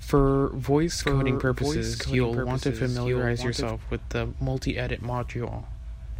For voice coding purposes, you'll want to familiarize yourself with the multiedit module.